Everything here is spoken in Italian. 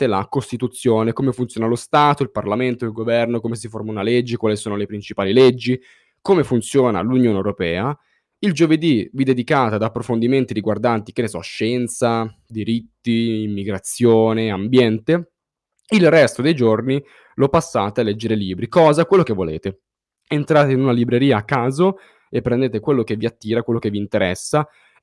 la Costituzione, come funziona lo Stato, il Parlamento, il governo, come si forma una legge, quali sono le principali leggi, come funziona l'Unione Europea. Il giovedì vi dedicate ad approfondimenti riguardanti, che ne so, scienza, diritti, immigrazione, ambiente. Il resto dei giorni lo passate a leggere libri, cosa, quello che volete. Entrate in una libreria a caso e prendete quello che vi attira, quello che vi interessa,